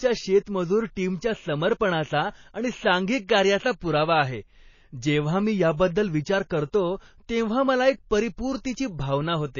शेतमजूर टीमच्या समर्पणाचा आणि सांघिक कार्याचा पुरावा आहे. जेव्हा मी याबद्दल विचार करतो तेव्हा मला एक परीपुर्तीची भावना होते.